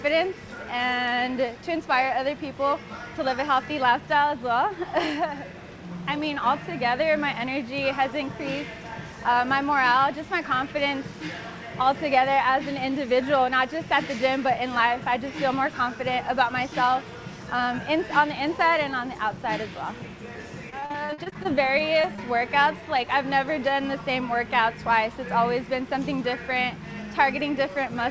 confidence and to inspire other people to live a healthy lifestyle as well. I mean, altogether, my energy has increased, uh, my morale, just my confidence altogether as an individual, not just at the gym, but in life. I just feel more confident about myself um, in, on the inside and on the outside as well. Uh, just the various workouts, like I've never done the same workout twice. It's always been something different targeting different